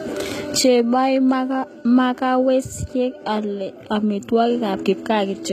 Chobei makawesiek alake amitwogikab kipkaa kityo